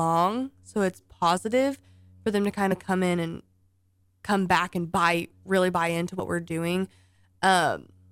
long. So it's positive for them to kind of come in and come back and buy, really buy into what we're doing. Um,